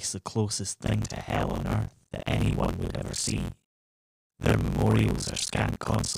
the closest thing to hell on earth that anyone would ever see. Their memorials are scant